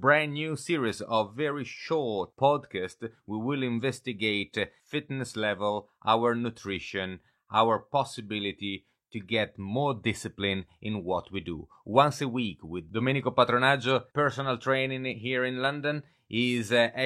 brand new series of very short podcast, we will investigate fitness level, our nutrition, our possibility to get more discipline in what we do. Once a week with Domenico Patronaggio, personal training here in London, He's an